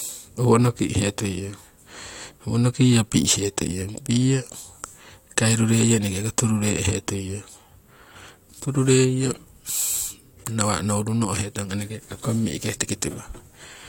owo noki'he tuiyong owo nokiyo pi'he tuiyong piyo kairureiyo eneke ko turu re'he tuiyong, turu reiyo nawa' nowori no'hetong kong mi'ke. tiki tiwo,